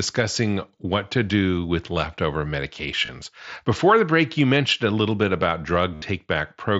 discussing what to do with leftover medications. Before the break, you mentioned a little bit about drug take back